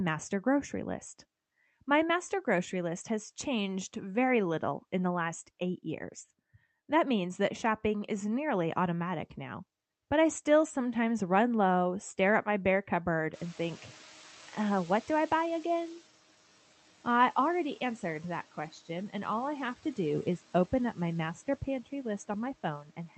master grocery list. My master grocery list has changed very little in the last eight years. That means that shopping is nearly automatic now. But I still sometimes run low, stare at my bare cupboard, and think, uh, what do I buy again? I already answered that question, and all I have to do is open up my master pantry list on my phone and